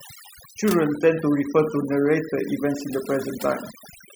children tend to refer to narrated events in the present time